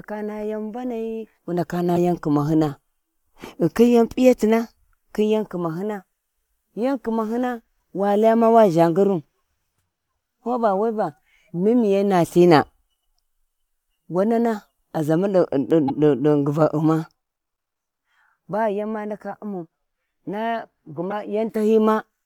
ndaka naha yau mbanai wu naha yani khimaluna ghikhin yan p’iyatina ghikhin ya khimatuna yan khimahina yan khmahina wa laya ma ma zha ngiru ko ba we va mimiyai nallhina gwanma a zaunu di nguva’aghuma ba yan ma ndaka umau na gma yau tahiyi ma